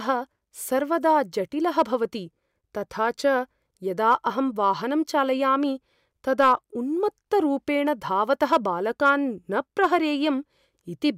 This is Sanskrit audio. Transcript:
सर्वदा जटिलः भवति तथा च यदा अहं वाहनं चालयामि तदा उन्मत्तरूपेण धावतः बालकान् न प्रहरेयम् इति